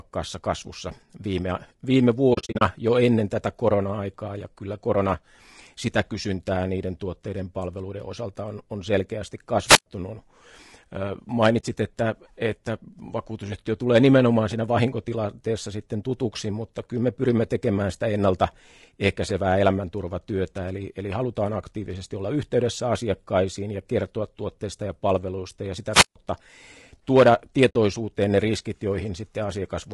voimakkaassa kasvussa viime, viime vuosina jo ennen tätä korona-aikaa ja kyllä korona sitä kysyntää niiden tuotteiden palveluiden osalta on, on selkeästi kasvattunut. Mainitsit, että, että vakuutusyhtiö tulee nimenomaan siinä vahinkotilanteessa sitten tutuksi, mutta kyllä me pyrimme tekemään sitä ennalta, ehkäisevää elämänturvatyötä, eli, eli halutaan aktiivisesti olla yhteydessä asiakkaisiin ja kertoa tuotteista ja palveluista ja sitä kautta tuoda tietoisuuteen ne riskit, joihin sitten asiakas